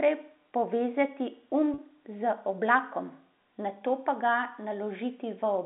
povezati um z oblakom, nato pa ga naložiti v